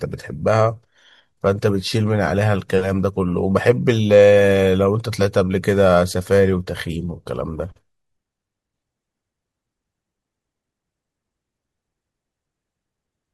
بتحبها فانت بتشيل من عليها الكلام ده كله وبحب ال- لو انت طلعت قبل كده سفاري وتخييم والكلام ده